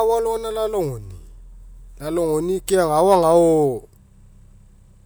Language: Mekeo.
alogaina lalogoni'i lalogoni'i ke agao agao